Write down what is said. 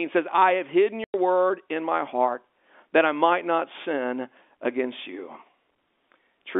says, I have hidden your word in my heart that I might not sin against you.